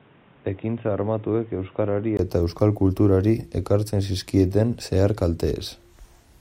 Ekintza armatuek euskarari eta euskal kulturari ekartzen zizkieten zehar-kalteez.